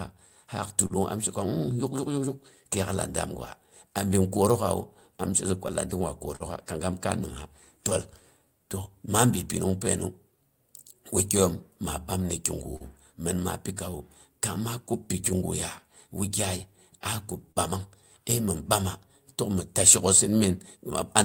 haak tulung am she ko mmm yak yuk yuk yuk kɨiyak landam gwa, abi korok'awu, am she ko landi gwa kərok'a kang gam kaan nimha pəl. to ma bin pinung paimu wakyoom ma bam ni kigu min maa pikawu. kang ma kub pi kiguya wukgai a kab bamang əi min bama tək mi tashiwasio mim gi mab a